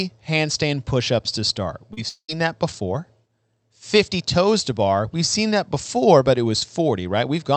handstand push ups to start. We've seen that before. 50 toes to bar. We've seen that before, but it was 40, right? We've gone